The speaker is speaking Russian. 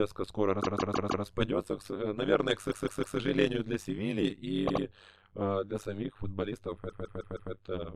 связка скоро распадется. Э, наверное, к сожалению, для Севильи и э, для самих футболистов это